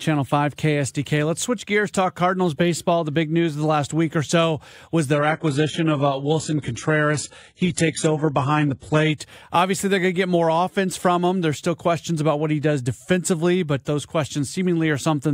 Channel 5 KSDK. Let's switch gears, talk Cardinals baseball. The big news of the last week or so was their acquisition of uh, Willson Contreras. He takes over behind the plate. Obviously, they're going to get more offense from him. There's still questions about what he does defensively, but those questions seemingly are something